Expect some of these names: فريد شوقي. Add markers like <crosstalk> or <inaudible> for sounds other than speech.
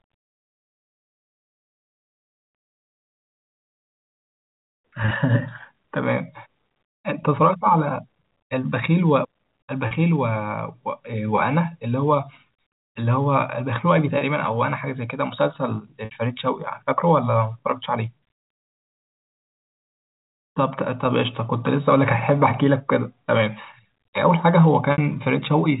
<laughs> تمام انت اتفرجت على البخيل و البخيل و... و... آه، وانا اللي هو اللي هو البخيل وابي تقريبا او انا حاجه زي كده مسلسل فريد شوقي فاكره ولا ما اتفرجتش عليه طب طب قشطه كنت لسه اقول لك هحب احكي لك كده تمام اول حاجه هو كان فريد شوقي